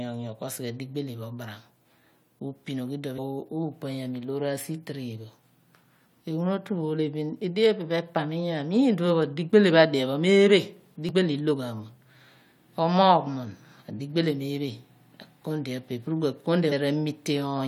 ku osighe digbele pho obaram ku opinogh uduon ephen pho oopanyami loor asi tray pho eghunity pho ohle bin edien pho epe pho epam in yaam nyulipho adigbele pho illo ghan mun umoogh mun meephe akokondie ape akokondia ra mite oony